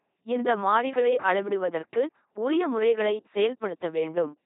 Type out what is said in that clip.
இந்த மாறிகளை அளவிடுவதற்கு உரிய முறைகளை செயல்படுத்த வேண்டும்.